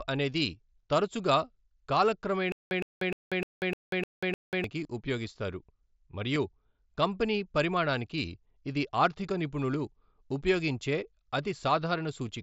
అనేది తరచుగా కాలక్రమేణా కొలవడానికి ఉపయోగిస్తారు మరియు కంపెనీ పరిమాణానికి ఇది ఆర్థిక నిపుణులు ఉపయోగించే అతి సాధారణ సూచిక.